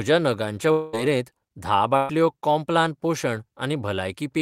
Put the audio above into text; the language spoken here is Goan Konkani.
म्हज्या नगांच्या वळेरेंत धा बाटल्यो कॉम्प्लान पोशण आनी भलायकी